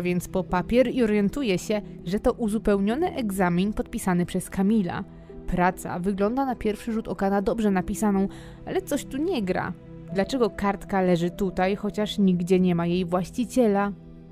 więc po papier i orientuje się, że to uzupełniony egzamin podpisany przez Kamila – praca wygląda na pierwszy rzut oka na dobrze napisaną, ale coś tu nie gra. Dlaczego kartka leży tutaj, chociaż nigdzie nie ma jej właściciela?